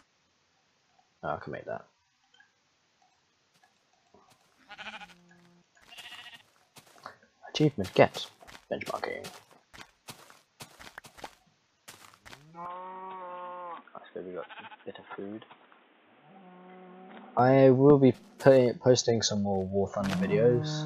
Oh, I can make that. Achievement get benchmarking. That's good, we got a bit of food. I will be putting, posting some more War Thunder videos.